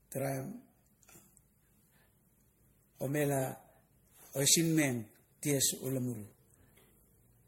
raim omela pa osinmeng ties ula muru.